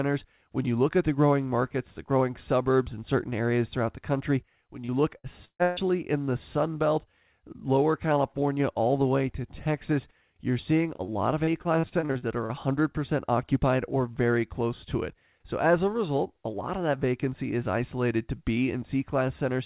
centers, when you look at the growing markets, the growing suburbs in certain areas throughout the country, when you look especially in the Sun Belt, lower California, all the way to Texas, you're seeing a lot of A class centers that are 100% occupied or very close to it. So, as a result, a lot of that vacancy is isolated to B and C class centers